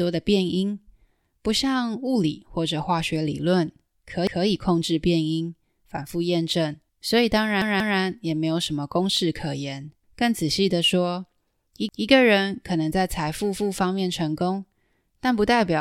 多的变因。不像物理或者化学理论可以控制变音、反复验证，所以当然也没有什么公式可言。更仔细的说，一个人可能在财富方面成功，但不代表